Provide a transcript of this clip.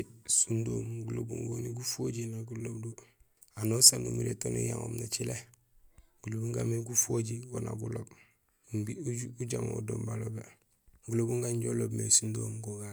sundohoom gulobum goni gufojiir na guloob do; anusaan umiré to niyaŋoom nucilé; gulobum gaamé gufojiir go nak guloob imbi uju ujamoor do balobé; gulobum ganjo uloob mé sunduhoom go